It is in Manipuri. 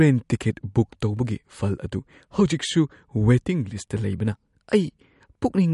ꯇ꯭ꯔꯦꯟ ꯇꯤꯀꯦꯠ ꯕꯨꯛ ꯇꯧꯕꯒꯤ ꯐꯜ ꯑꯗꯨ ꯍꯧꯖꯤꯛꯁꯨ ꯋꯦꯇꯤꯡ ꯂꯤꯁꯠꯇ ꯂꯩꯕꯅ ꯑꯩ ꯄꯨꯛꯅꯤꯡ